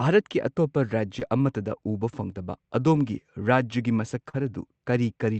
ꯚꯥꯔꯠꯀꯤ ꯑꯇꯣꯞꯄ ꯔꯥꯖ꯭ꯌ ꯑꯃꯇꯗ ꯎꯕ ꯐꯪꯗꯕ ꯑꯗꯣꯝꯒꯤ ꯔꯥꯖ꯭ꯌꯒꯤ ꯃꯁꯛ ꯈꯔꯗꯨ ꯀꯔꯤ ꯀꯔꯤꯅꯣ